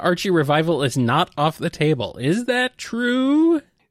Archie revival is not off the table. Is that true?